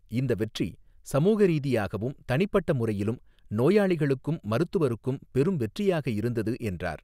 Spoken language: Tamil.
'இந்த வெற்றி சமூக ரீதியாகவும், தனிப்பட்ட முறையிலும், நோயாளிகளுக்கும், மருத்துவருக்கும் பெரும் வெற்றியாக இருந்தது' என்றார்.